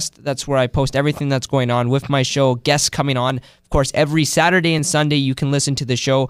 That's where I post everything that's going on with my show, guests coming on. Of course, every Saturday and Sunday, you can listen to the show